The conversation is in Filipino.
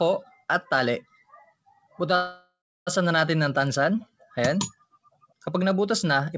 pako, at tali. Butasan na natin ng tansan. Ayan. Kapag nabutas na,